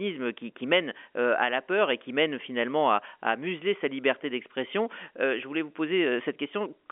qui, qui mènent à la peur et qui mènent finalement à, à museler sa liberté d'expression. je voulais vous poser cette question.